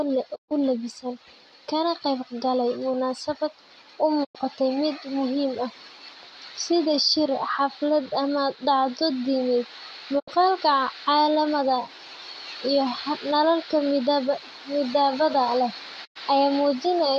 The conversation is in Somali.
ugu labisan, kana qeybgalaya munaasabad u muuqata mid muhiim ah, sida shir, xaflad ama dhacdo diimeed. Muuqaalka calamada iyo nalalka midabbada leh ayaa muujinaya